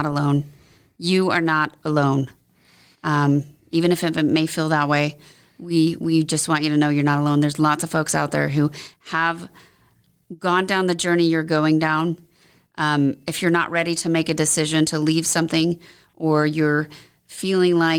alone. You are not alone, um, even if it may feel that way we we just want you to know you're not alone. There's lots of folks out there who have gone down the journey you're going down. Um, if you're not ready to make a decision to leave something, or you're feeling like